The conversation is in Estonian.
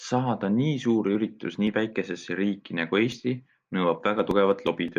Saada nii suur üritus nii väikesesse riiki nagu Eesti nõuab väga tugevat